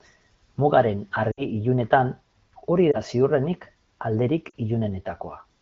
Mugaren argi-ilunetan hori da ziurrenik alderik ilunenetakoa.